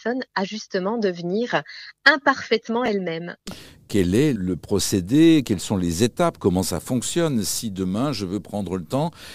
à justement devenir imparfaitement elles-mêmes. Quel est le procédé Quelles sont les étapes Comment ça fonctionne Si demain je veux prendre le temps,